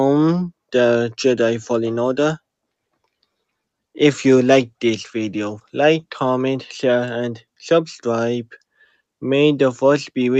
from the Jedi Fallen Order. If you like this video, like, comment, share, and subscribe. May the force be